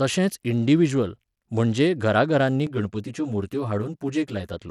तशेंच इंन्डिविज्वल, म्हणजे घराघरांनी गणपतीच्यो मुर्त्यो हाडून पुजेक लायतात लोक